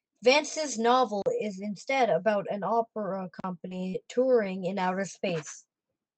Vance's novel is instead about an opera company touring in outer space.